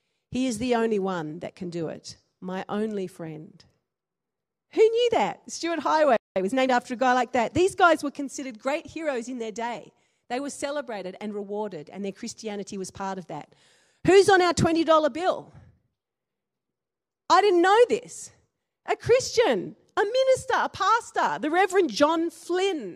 He is the only one that can do it, my only friend. Who knew that? Stuart Highway was named after a guy like that. These guys were considered great heroes in their day. They were celebrated and rewarded, and their Christianity was part of that. Who's on our $20 bill? I didn't know this. A Christian, a minister, a pastor, the Reverend John Flynn.